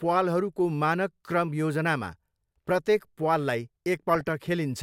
प्वालहरूको मानक क्रम योजनामा प्रत्येक प्वाललाई एकपल्ट खेलिन्छ।